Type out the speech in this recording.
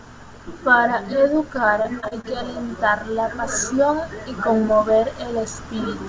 Para educar hay que alentar la pasión y conmover el espíritu.